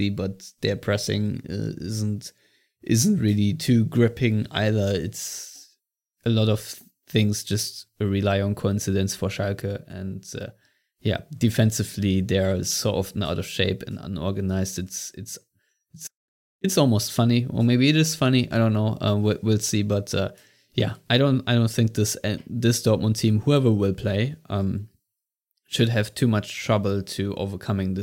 but their pressing uh, isn't isn't really too gripping either. It's a lot of things just rely on coincidence for Schalke. And uh, yeah, defensively they're so often out of shape and unorganized. It's it's it's it's almost funny, or maybe it is funny. I don't know. Uh, we'll, we'll, see. But uh, yeah, I don't I don't think this uh, this Dortmund team, whoever will play, um, should have too much trouble to overcoming